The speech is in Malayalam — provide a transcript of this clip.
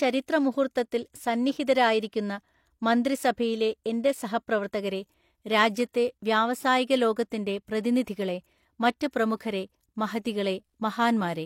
ചരിത്ര മുഹൂർത്തത്തില്‍ സന്നിഹതരായിരിക്കുന്ന മന്ത്രിസഭയിലെ എൻ്റെ സഹപ്രവർത്തകരെ, രാജ്യത്തെ വ്യാവസായിക ലോകത്തിൻ്റെ പ്രതിനിധികളെ, മറ്റ് പ്രമുഖരേ, മഹതികളെ, മഹാന്മാരെ!